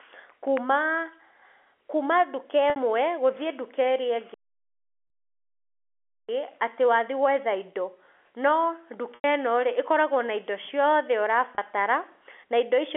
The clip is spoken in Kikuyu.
kuma kuma nduka ĩmwe, gũthiĩ nduka ĩrĩa ĩngĩ, atĩ wathiĩ gwetha indo, no nduka ĩnorĩ ĩkoragagwo na indo cioothe ũrabatara, na indo icio